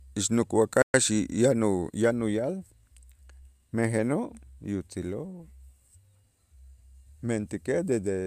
ixnuk wakax y- yan u- yan u- uyal mejenoo' yutziloo', mentäkej desde